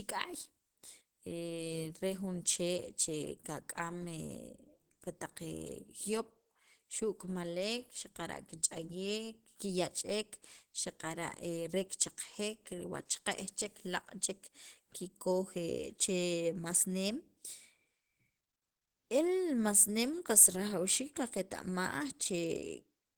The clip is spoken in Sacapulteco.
xik'ay, re jun chee' che kak'am pi taq juyob' xu' kimalek xaqara' kich'ayek, kiyach'ek xaqara' re kich'eqejek, wa chaqej chek laaq' chek kikoj che masneem, el masneem qas rajawxiik qaqeta'maj che